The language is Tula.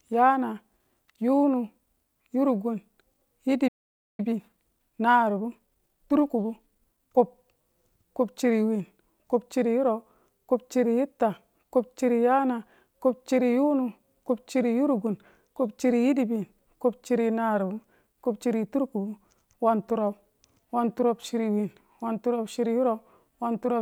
yaanang. yunnu. yurukuuk. yidibu. narib. kub. kub chiri wun. kub chiri yirau. kub chiri yitta. kub chiri yaanang. kub chiri ywunu. kub chiri yuurukuun. kub chiri yidibin. kub chiri naribu. kub chiri turkibu. wanturau. wanturau chiri wun. wanturau chiri yurau. wanturau